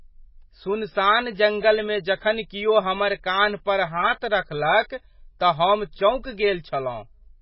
सुनसान जङ्गलमे जखन कियो हमर कान्ह पर हाथ रखलक तँ हम चौंकि गेल छलहुँ।